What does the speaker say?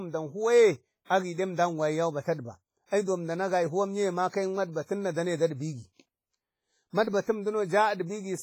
emdan huwayee agi deng emdan gwayye batadba ayy amdana gay humanye ya makayik amatinna gane dadbigi matbatumduno ja adbigi